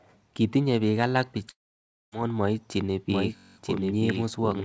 Kitinye pik alak pichinwek amu maitchini pich komie muswognatet